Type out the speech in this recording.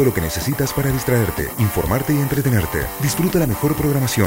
lo que necesitas para distraerte, informarte y entretenerte. Disfruta la mejor programación.